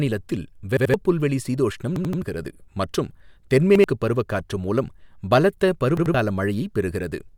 மாநிலத்தில் வெப்பப் புல்வெளி சீதோஷ்ணம் நிலவுகிறது மற்றும் தென்மேற்குப் பருவக்காற்று மூலம் பலத்த பருவகால மழை ஈப் பெறுகிறது.